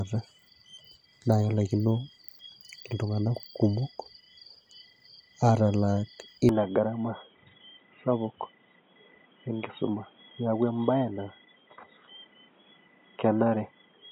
naa kelaikino iltunganak kumok, aatalak Ina gara sapuk enkisuma. neeku ebae naa, kenare